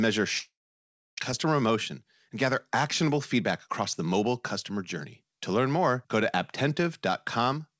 measure shifts customer emotion and gather actionable feedback across the mobile customer journey. To learn more, go to apptentive.com